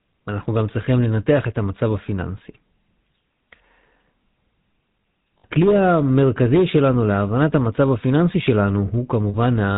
אנחנו גם צריכים לנתח את המצב הפיננסי. הכלי המרכזי שלנו להבנת המצב הפיננסי שלנו הוא כמובן